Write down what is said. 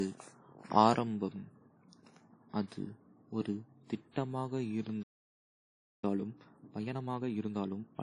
ஆரம்பம் அது ஒரு திட்டமாக இருந்தாலும், பயணமாக இருந்தாலும்